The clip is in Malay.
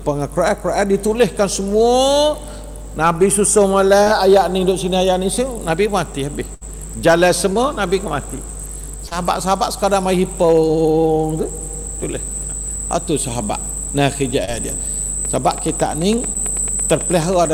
serupa dengan Quran, Quran dituliskan semua Nabi susah mula ayat ni duduk sini ayat ni so, Nabi mati habis. Jalan semua Nabi ke mati. Sahabat-sahabat sekadar mai tu tulis. Atu ha, sahabat. Nah kerja dia. Sebab kitab ni terpelihara daripada